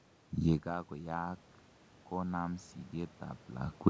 yekakoyaak, konam siget ab lakwet